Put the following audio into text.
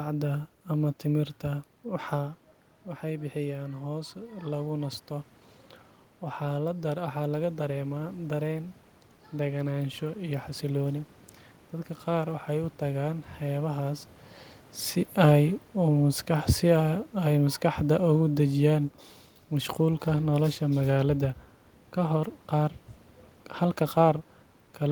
qudhacda ama timirta waxay bixiyaan hoos lagu nasto, waxaana laga dareemaa dareen daganaansho iyo xasillooni. Dadka qaar waxay u tagaan xeebahaas si ay maskaxda uga dajiyaan mashquulka nolosha magaalada, halka qaar